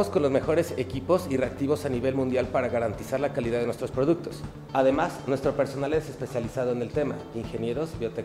con los mejores equipos y reactivos a nivel mundial para garantizar la calidad de nuestros productos. Además, nuestro personal es especializado en el tema, ingenieros,